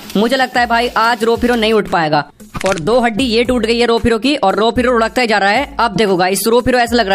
मुझे लगता है भाई आज रो फिरो नहीं उठ पाएगा और दो हड्डी ये टूट गई है रो फिरो की और रो फिरो उड़कता जा रहा है अब देखो गाइस रो फिरो ऐसा लग रहा